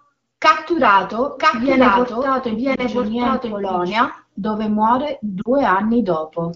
Catturato, viene portato in prigionia in Polonia dove muore due anni dopo.